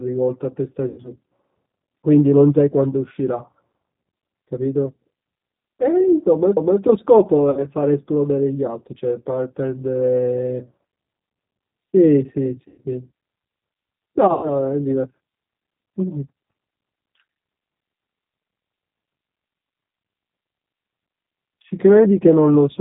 rivolto a testa in su, quindi non sai quando uscirà, capito? E insomma il tuo scopo far esplodere gli altri, cioè far perdere... Sì, sì, sì, sì. No, no, è diverso. Ci credi che non lo so,